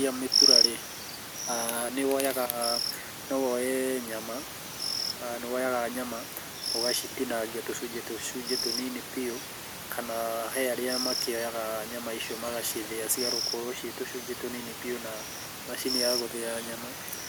mĩtura rĩ, nĩ woyaga, no woe nyama, nĩ woyaga nyama ũgacitinangia tũcunje tũcunje tũnini biũ kana he arĩa makĩoyaga nyama icio magacithĩa cigakorũo ciĩ tũcunje tũnini biũ na macini ya gũthĩa nyama.